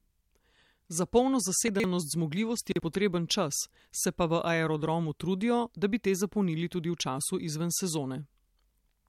Za polno zasedenost zmogljivosti je potreben čas, se pa v Aerodromu trudijo, da bi te zapolnili tudi v času izven sezone.